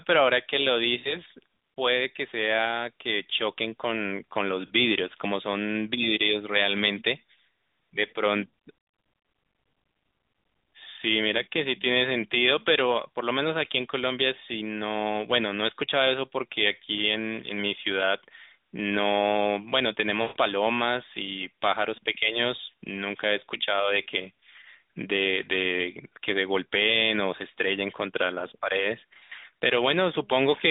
pero ahora que lo dices, puede que sea que choquen con, con los vidrios, como son vidrios realmente. De pronto, sí, mira que sí tiene sentido, pero por lo menos aquí en Colombia, si no, bueno, no he escuchado eso porque aquí en, en mi ciudad no, bueno, tenemos palomas y pájaros pequeños, nunca he escuchado de que de, de que se golpeen o se estrellen contra las paredes. Pero bueno, supongo